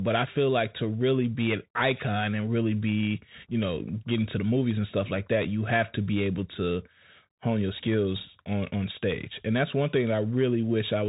but I feel like to really be an icon and really be, you know, getting to the movies and stuff like that, you have to be able to hone your skills on on stage. And that's one thing that I really wish I